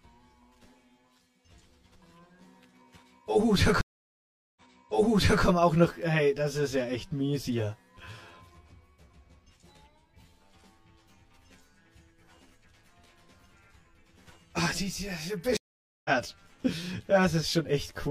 Oh, da kommen auch noch... Hey, das ist ja echt mies hier. Ah, oh, die, die, die, bescheuert. Das ist schon echt